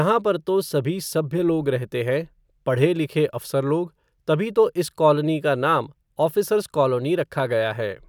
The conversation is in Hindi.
यहां पर तो, सभी सभ्य लोग रहते हैं, पढ़े लिखे अफ़सर लोग, तभी तो इस कॉलनी का नाम, ऑफ़िसर्स कॉलोनी रखा गया है